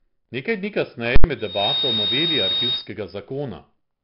Nekaj dni kasneje med debato o noveli arhivskega zakona.